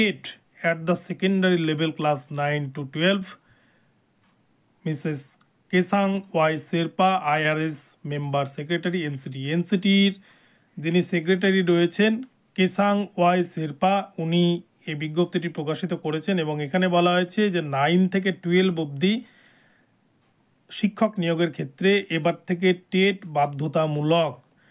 TET at the secondary level class nine to twelve Mrs Kesang Y Sherpa IRS member secretary NCT এনসিটির যিনি secretary রয়েছেন Kesang Y Sherpa উনি এই বিজ্ঞপ্তিটি প্রকাশিত করেছেন এবং এখানে বলা হয়েছে যে নাইন থেকে টুয়েলভ অবধি শিক্ষক নিয়োগের ক্ষেত্রে এবার থেকে টেট বাধ্যতামূলক